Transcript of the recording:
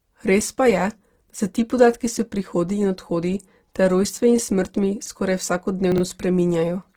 Res pa je, da se ti podatki s prihodi in odhodi ter rojstvi in smrtmi skoraj vsakodnevno spreminjajo.